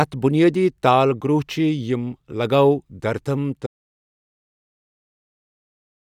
سَتھ بنیٲدی تال گروٚہ چھِ یِم لغو، دھرتم تہٕ